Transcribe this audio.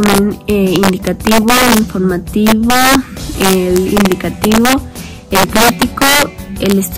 resumen eh, indicativo, el informativo, el indicativo, el crítico el